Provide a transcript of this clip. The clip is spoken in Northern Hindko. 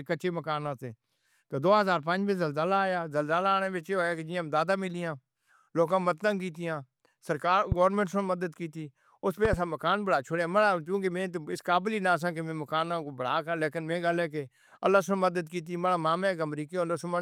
کچے مکان آسے۔ تے دو ہزار پنج وچ زلزلہ آیا تے زلزلے آنے وچ یو ہویا کے جیڑیاں امداداں ملی آں، لوکاں مدداں کیتیاں، سرکار، گورنمنٹ شو مدد کی تی، اس وچ اسساں مکان بڑھائی شوریا۔ کیوں کے میں تے اس قابل ای نا ساں کے میں مکان آ بڑھا کے مگر اے گل اے کے، اللہ اس ویلے مدد کی تی۔ ماڑا اک ماما امریکہ ہوندا اے